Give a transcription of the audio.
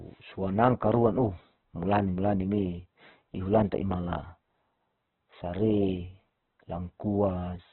sua nangka ruan oh mulani-mulani me'e ihuhlan te imala sare, langkuas,